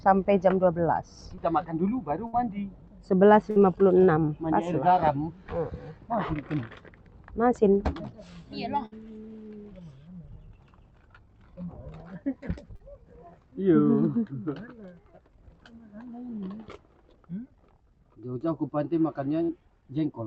sampai jam 12 Kita makan dulu baru mandi 11.56 Mandi air garam hmm. Masin. Iyalah. Iya. Jauh-jauh ke panti makannya jengkol.